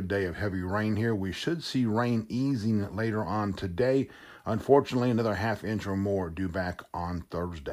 day of heavy rain here. We should see rain easing later on today. Unfortunately, another half inch or more due back on Thursday.